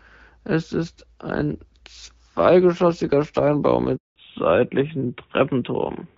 Es ist ein zweigeschossiger Steinbau mit seitlichem Treppenturm.